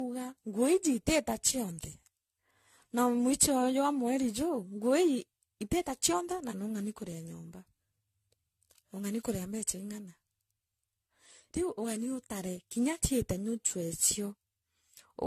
uugaa nguu iiji itiita chonthe naa oo mwicho jwa mweri juu nguu ii itiita chionthe naa nuung’ani kuria nyomba ung’ani kuria mbecha ing’ana riu ungani utare kinya chiite nuchu echio